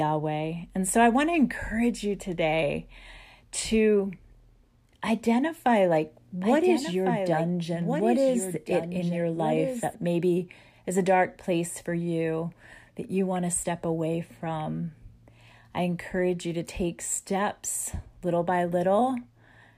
Yahweh. And so I want to encourage you today to identify like what is your dungeon? What is it in your life that maybe is a dark place for you that you want to step away from, I encourage you to take steps little by little